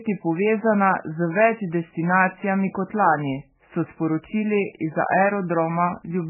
povezana z več destinacijami kot lani, so sporočili iz Aerodroma